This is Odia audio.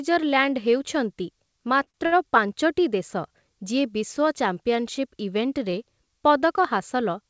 ସ୍ୱିଜରଲ୍ୟାଣ୍ଡ ହେଉଛନ୍ତି ମାତ୍ର ପାଞ୍ଚଟି ଦେଶ ଯିଏ ବିଶ୍ୱ ଚାମ୍ପିଅନଶିପ୍‌ ଇଭେଣ୍ଟରେ ପଦକ ହାସଲ